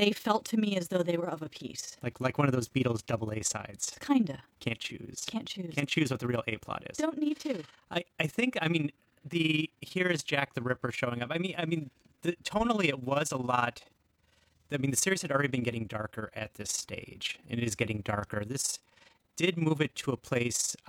felt to me as though they were of a piece like like one of those beatles double a sides kinda can't choose can't choose can't choose what the real a plot is don't need to i i think i mean the here is jack the ripper showing up i mean i mean the, tonally it was a lot I mean, the series had already been getting darker at this stage, and it is getting darker. This did move it to a place